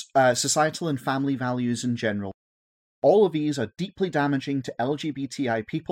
uh, societal and family values in general. All of these are deeply damaging to LGBTI people